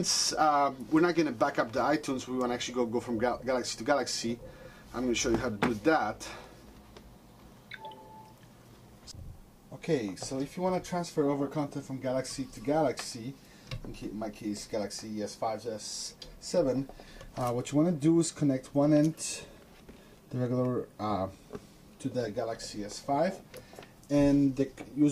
since uh, we're not going to back up the iTunes, we want to actually go, go from Gal Galaxy to Galaxy. I'm going to show you how to do that. Okay, so if you want to transfer over content from Galaxy to Galaxy, in my case Galaxy S5, S7, uh, what you want to do is connect one end, the regular, uh, to the Galaxy S5, and the USB